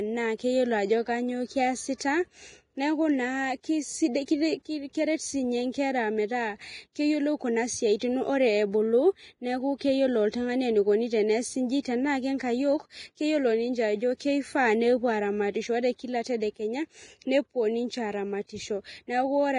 naa keyiolo ajo kanyioo kiasita neeku naa keret inkira metaa keyiolou kuna siaitin ore ebulu neeku keyiolo oltung'ani eneikoni teneesi inchi tenaa ke nkayiok keyiolo ninche ajo keifaa nepuo aaramatisho neeku ore